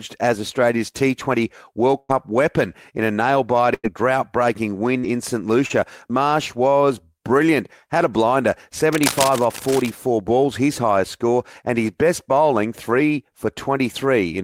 as Australia's T20 World Cup weapon in a nail biting, drought breaking win in St. Lucia. Marsh was brilliant. Had a blinder, 75 off 44 balls, his highest score, and his best bowling, 3 for 23 in